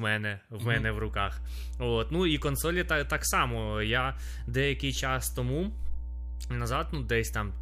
мене в mm-hmm. в руках. От, Ну і консолі та, так само. Я деякий час тому Назад, ну десь там,